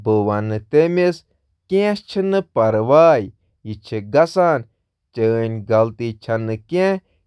بہٕ پرژھٕ أمِس، فِکر مَہ کٔرِو، یہِ ہیٚکہِ گٔژھِتھ،